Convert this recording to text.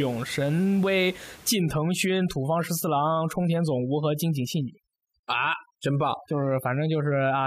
勇、神威、近藤勋、土方十四郎、冲田总吾和金井信女。啊，真棒！就是反正就是啊，